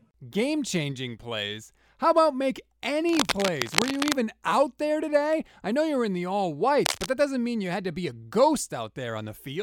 Game changing plays. How about make any plays? Were you even out there today? I know you were in the all whites, but that doesn't mean you had to be a ghost out there on the field.